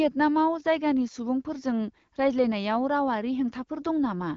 भियेटनामाव जायगानि सुबुंफोरजों रायज्लायनायाव रावारि हेंथाफोर दं नामा?